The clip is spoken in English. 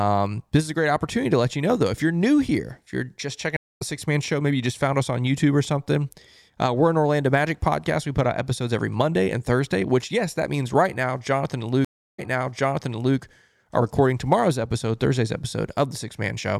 Um, this is a great opportunity to let you know, though, if you're new here, if you're just checking Sixth Man Show, maybe you just found us on YouTube or something. Uh, we're an Orlando Magic podcast. We put out episodes every Monday and Thursday, which, yes, that means right now, Jonathan and Luke are recording tomorrow's episode, Thursday's episode of the Six Man Show